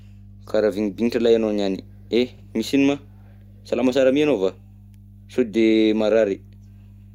Karaha vignibignitra lahy agnao niany, e misy ino moa? Salama sara mi agnao va? Sao de marary,